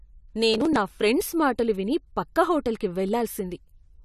నేను నా ఫ్రెండ్స్ మాటలు విని పక్క హోటల్కి వెళ్లాల్సింది.